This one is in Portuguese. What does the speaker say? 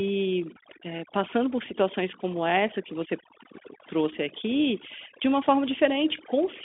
e é, passando por situações como essa que você trouxe aqui de uma forma diferente, consciente,